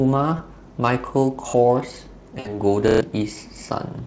Puma Michael Kors and Golden East Sun